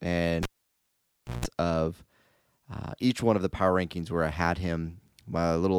and of uh, each one of the power rankings where I had him, my little